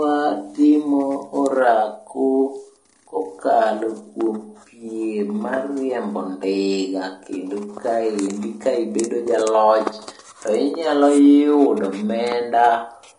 timo orako kokalo kuom piem mar riembo ndiga. Kendo kaendi ka ibedo jaloch to inyalo yudo omenda